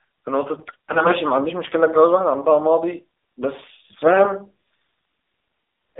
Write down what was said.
في نقطة أنا ماشي ما عنديش مشكلة أتجوز واحدة عندها ماضي بس فاهم